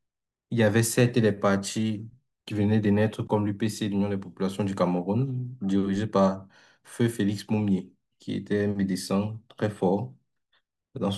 il y avait certes les partis qui venaient de naître comme l'UPC, l'Union des populations du Cameroun, dirigé par Feu Félix Moumié, qui était un médecin très fort dans